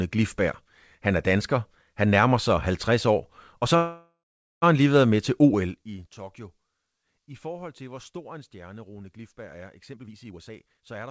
Glifberg. Han er dansker, han nærmer sig 50 år, og så har han lige været med til OL i Tokyo. I forhold til, hvor stor en stjerne Rune Glifberg er, eksempelvis i USA, så er der